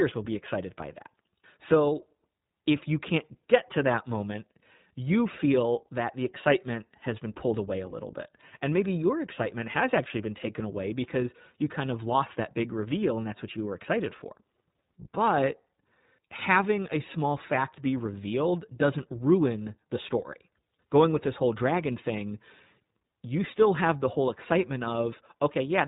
will be excited by that. So if you can't get to that moment, you feel that the excitement has been pulled away a little bit. And maybe your excitement has actually been taken away because you kind of lost that big reveal and that's what you were excited for. But having a small fact be revealed doesn't ruin the story. Going with this whole dragon thing, you still have the whole excitement of, okay, yeah,